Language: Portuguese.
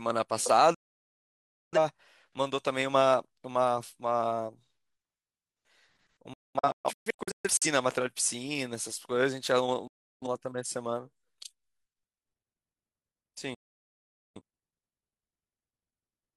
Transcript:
semana passada, já mandou também uma, uma, uma, uma- onde vende coisa de piscina, material de piscina, essas coisas, a gente já lan- lá também essa semana. Sim,